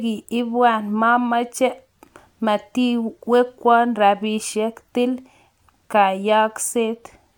ipwan . Mamache , matiwekwan rapisieg , til kayaakseet